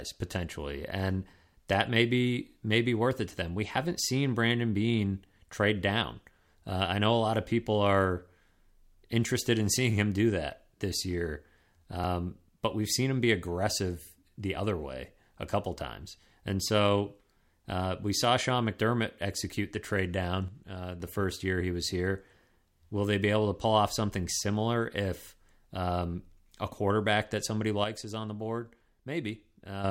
potentially, and that may be may be worth it to them. We haven't seen Brandon Beane trade down. Uh, I know a lot of people are interested in seeing him do that this year, um, but we've seen him be aggressive the other way a couple times, and so. Uh, we saw Sean McDermott execute the trade down uh, the first year he was here. Will they be able to pull off something similar if um, a quarterback that somebody likes is on the board? Maybe. Um,